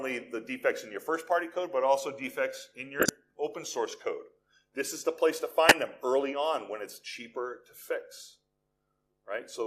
only the defects in your first party code, but also defects in your open source code. This is the place to find them early on when it's cheaper to fix right? So